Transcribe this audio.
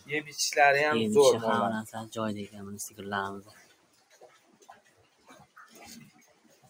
yeb ichishlari ham zo'r yeb ichishi hamma narsa joyida ekan buni sigirlarimizni